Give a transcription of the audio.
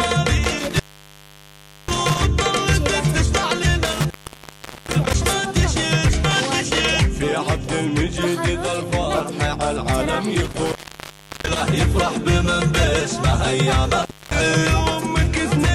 المجد ذا الفرح على العالم يفوق يفرح بمن باسمه ايامه تعيش